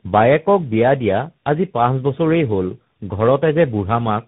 বায়েকক বিয়া দিয়া আজি পাঁচ বছৰেই হল ঘৰত যে বুঢ়া মাক